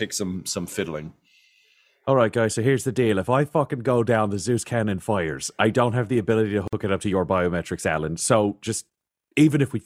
take some some fiddling. All right, guys. So here's the deal: if I fucking go down, the Zeus cannon fires. I don't have the ability to hook it up to your biometrics, Alan. So just even if we